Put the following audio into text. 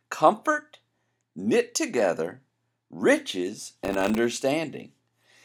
Comfort, Knit Together, Riches, and Understanding.